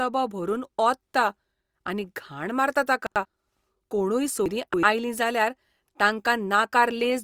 डबो भरून ओंतता आनी घाण मारता ताका. कोणूय सोयरीं आयलीं जाल्यार तांकां नाकार लेंस